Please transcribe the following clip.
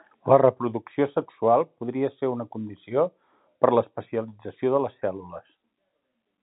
La reproducció sexual podria ser una condició per l'especialització de les cèl·lules.